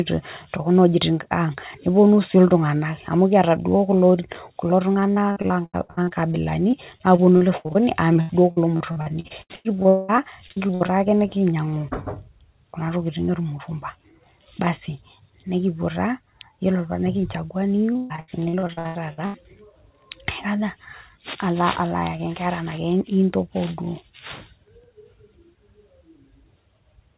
too kuna ojitin aaang',neponu sii ltungana amu kieta duo kulo tungana laa nkabilani aaponu ale sokoni aamirr duo kulo murrukani, nikipo taa aapo nikiinyang'u kuna tokitin olmurruka basi nikipo taa iyolo paaaku nikinchagua niyeu basi nilo taa taata aikoja alo aeki inkerra naake.